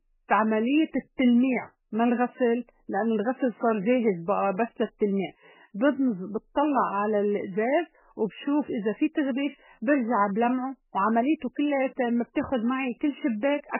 عمليّة التّلميع ما الغسل لأنّو الغسل صار جاهز بئى بس لتّلميع بنظ بطلّع على الأزاز وبشوف إذا في تغبيش برجع بلمعو وعمليتو كلّياتا ما بتاخُد معي كل شبّاك